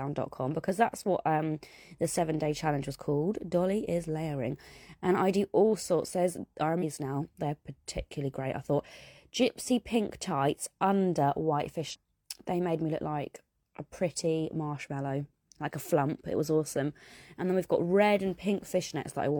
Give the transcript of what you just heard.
because that's what um, the seven day challenge was called. Dolly is layering. And I do all sorts. There's, I remember these now. They're particularly great. I thought gypsy pink tights under white fishnets. They made me look like a pretty marshmallow, like a flump. It was awesome. And then we've got red and pink fishnets that I wore